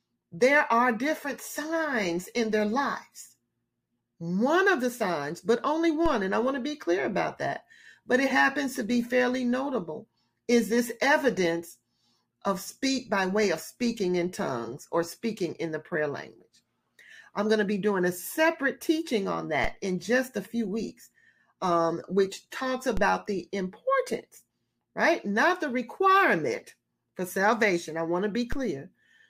There are different signs in their lives. One of the signs, but only one, and I want to be clear about that, but it happens to be fairly notable, is this evidence of speak by way of speaking in tongues or speaking in the prayer language. I'm going to be doing a separate teaching on that in just a few weeks, um, which talks about the importance, right? Not the requirement for salvation. I want to be clear,